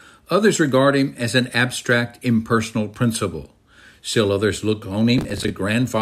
Others regard him as an abstract, impersonal principle. Still others look on him as a grandfatherly